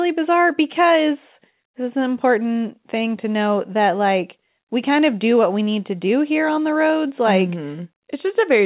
bizarre because this is an important thing to note that, like, we kind of do what we need to do here on the roads. Like, mm-hmm. it's just a very